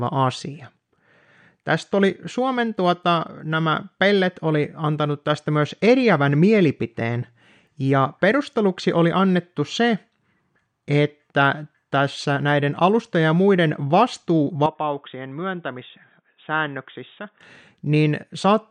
asia. Tästä oli Suomen tuota, nämä pellet oli antanut tästä myös eriävän mielipiteen, ja perusteluksi oli annettu se, että tässä näiden alusta ja muiden vastuuvapauksien myöntämissäännöksissä – niin saattaa